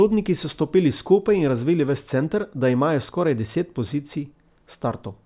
Ponudniki so stopili skupaj in razvili ves center, da imajo skoraj deset pozicij startov.